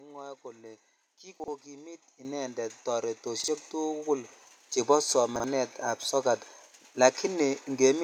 nemwoe kole kikokimit inendet toretoshek tukul chebo somanetab sokat lakini ingemiten